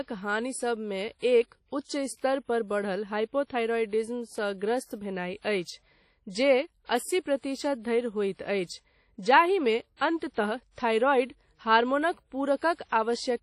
हानिसबमे एक, उच्च स्तर पर बढ़ल हाइपोथायरायडिज्मसँ ग्रस्त भेनाइ अछि जे अस्सी प्रतिशत धरि होइत अछि जाहिमे अन्ततः थाइरॉइड हार्मोनक पूरकक आवश्यकता